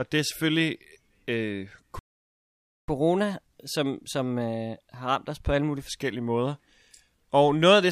Og det er selvfølgelig øh, corona, som, som øh, har ramt os på alle mulige forskellige måder. Og noget af det,